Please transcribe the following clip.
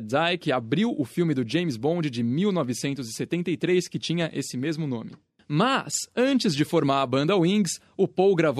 Die, que abriu o filme do James Bond de 1973, que tinha esse mesmo nome. Mas, antes de formar a banda Wings, o Paul gravou